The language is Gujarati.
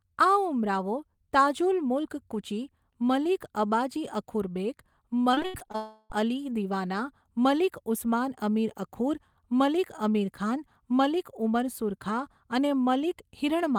આ ઉમરાવો તાજુલ મુલ્ક કુચી, મલિક અબાજી અખુર બેક, મલિક અલી દિવાના, મલિક ઉસ્માન અમીર અખુર, મલિક અમીર ખાન, મલિક ઉમર સુરખા અને મલિક હિરણમાર